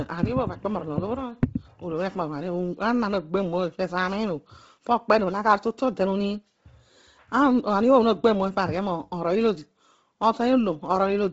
aniobhobh akpe mo rolan olobhir ony. Kezo bhō ani umiin ō, ana nagbebh mōoiy pana okpemu morol to tu tode noniin onuma. Aniobhobh nagbebh mōoy paneghe morol ilōdi, oteiy ōlōm orol ilodi